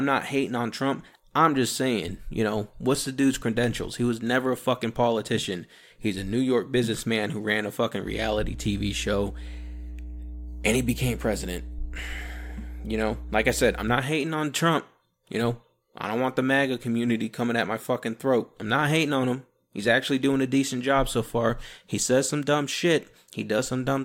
I'm not hating on Trump. I'm just saying, you know, what's the dude's credentials? He was never a fucking politician. He's a New York businessman who ran a fucking reality TV show and he became president. You know, like I said, I'm not hating on Trump. You know, I don't want the MAGA community coming at my fucking throat. I'm not hating on him. He's actually doing a decent job so far. He says some dumb shit, he does some dumb